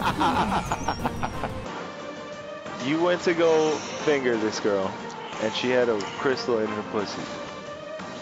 there." you went to go finger this girl and she had a crystal in her pussy.